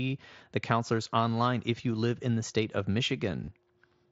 the counselors online if you live in the state of Michigan.